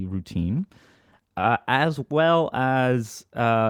routine. Uh, as well as uh,